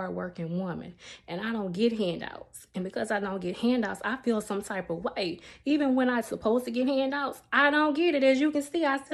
hardworking woman and I don't get handouts. And because I don't get handouts, I feel some type of way. Even when I'm supposed to get handouts, I don't get it. As you can see, I still